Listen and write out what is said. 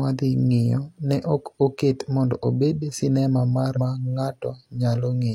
wadhi ng�iyo, ne ok oket mondo obed sinema mar ma ng�ato nyalo ng�eyo.